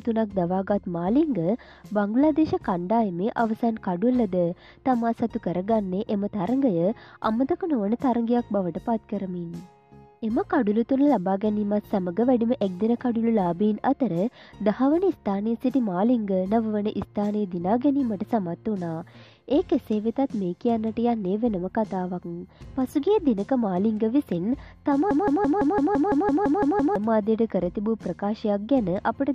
තුනක් දවාගත් මාලිංග බංගලාදේශ කණ්ඩායමේ අවසන් කඩුල්ලද තමා සතු කරගන්නේ එම තරගය අමතක නොවන තරගයක් බවට පත් කරමින්. එම කඩුළු තුළ ලබා ගැනීමත් සමඟ වැඩිම එක්දෙන කඩුළු ලාබීන් අතර දහවන ස්ථානයේ සිටි මාලිංග නවවන ස්ථානයේ දිනා ගැනීමට සමත් වුණා. ඒ කෙසේ වෙතත් මේ කියන්නට යන්නේ වෙනම කතාවක්. පසුගේ දිනක මාලිංග විසින් තම මාධයට කරතිබූ ප්‍රකාශයක් ගැන අපට